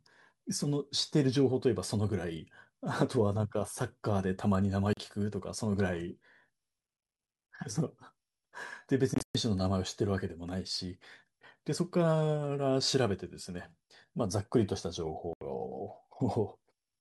その知っている情報といえばそのぐらい。あとはなんかサッカーでたまに名前聞くとか、そのぐらい。そう。で、別に選手の名前を知ってるわけでもないし、で、そこから調べてですね、まあ、ざっくりとした情報を